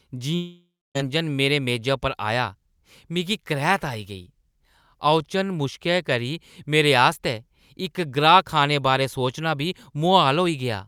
जिʼयां व्यंजन मेरे मेजै पर आया, मिगी करैह्‌त आई गेई। ओचन मुश्कै करी मेरे आस्तै इक ग्राह् खाने बारै सोचना बी मुहाल होई गेआ ।